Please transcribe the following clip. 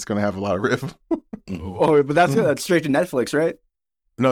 going to have a lot of riff. Mm-hmm. oh, but that's hmm. that's straight to Netflix, right? No,